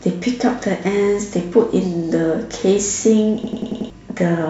they pick up the ants they put in the casing the